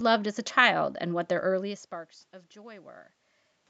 loved as a child and what their earliest sparks of joy were.